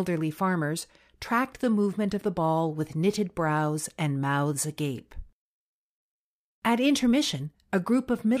elderly farmers, tracked the movement of the ball with knitted brows and mouths agape. At intermission, a group of middle